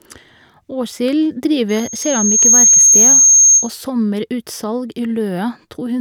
Aashild driver keramikkverksted og sommer-utsalg i løa , 200